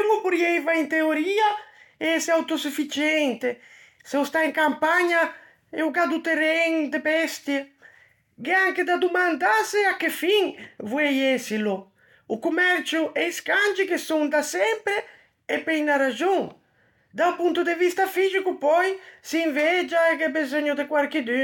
o porrieiva in teoria ëse autosufficiente, se o stà in campagna e o gh'à do terren e de bestie. Gh'é anche da domandâse à che fin, voei ësilo. O commercio e i scangi ghe son da sempre, e pe unna raxon. Da-o ponto de vista fixico pöi s'invegia e gh'é beseugno de quarchidun.